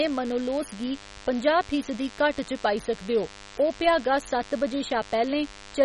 उ'नें मनोलोस गी पंजाह्‌ फीसदी घट्ट च पाई सकदे ओ ओह्‌‌ भ्यागा सत्त बजे शा पैह्‌लें